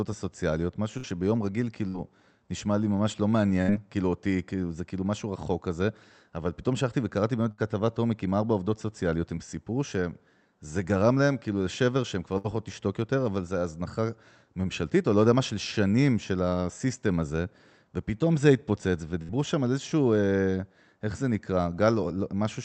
הסוציאליות, משהו שביום רגיל כאילו נשמע לי ממש לא מעניין, כאילו אותי, כאילו, זה כאילו משהו רחוק כזה, אבל פתאום שלחתי וקראתי באמת כתבת עומק עם ארבע עובדות סוציאליות, הם סיפרו שהם... זה גרם להם כאילו לשבר שהם כבר לא יכולות לשתוק יותר, אבל זה הזנחה ממשלתית, או לא יודע מה, של שנים של הסיסטם הזה, ופתאום זה התפוצץ, ודיברו שם על איזשהו, אה, איך זה נקרא, גל, לא, לא, משהו